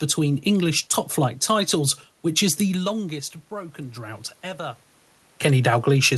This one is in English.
between English top flight titles, which is the longest broken drought ever. Kenny Dalglish's